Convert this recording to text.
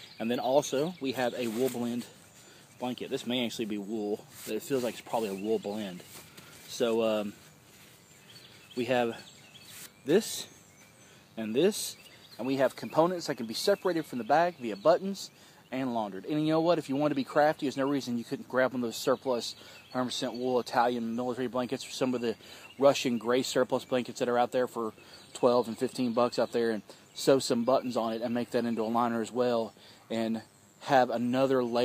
And then also we have a wool blend blanket. This may actually be wool, but it feels like it's probably a wool blend. So um, we have this and this, and we have components that can be separated from the bag via buttons and laundered. And you know what? If you want to be crafty, there's no reason you couldn't grab one of those surplus 100% wool Italian military blankets or some of the Russian gray surplus blankets that are out there for 12 and 15 bucks out there and sew some buttons on it and make that into a liner as well and have another